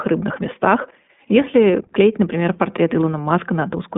рыбных местах, если клеить, например, портрет Илона Маска на доску